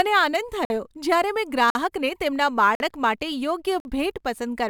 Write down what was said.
મને આનંદ થયો જ્યારે મેં ગ્રાહકને તેમના બાળક માટે યોગ્ય ભેટ પસંદ